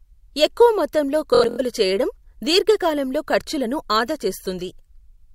ఎక్కువ మొత్తంలో కొనుగోలు చేయడం దీర్ఘకాలంలో ఖర్చులను ఆదా చేస్తుంది.